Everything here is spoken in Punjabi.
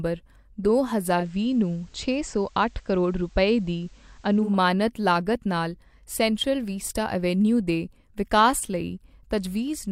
ਦੋ ਹਜ਼ਾਰ ਵੀਹ ਨੂੰ ਛੇ ਸੌ ਅੱਠ ਕਰੋੜ ਰੁਪਏ, ਦੀ ਅਨੁਮਾਨਤ ਲਾਗਤ ਨਾਲ ਸੈਂਟਰਲ ਵਿਸਟਾ ਐਵੀਨਿਊ ਦੇ ਵਿਕਾਸ ਲਈ ਤਜਵੀਜ਼